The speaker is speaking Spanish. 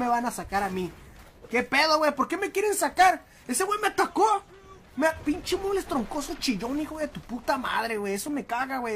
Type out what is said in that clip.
me van a sacar a mí. ¿Qué pedo, güey? ¿Por qué me quieren sacar? Ese güey me atacó. Me, pinche mules troncoso chillón, hijo de tu puta madre, güey. Eso me caga, güey.